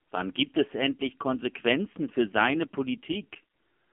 Wann gibt es endlich Konsequenzen für seine Politik?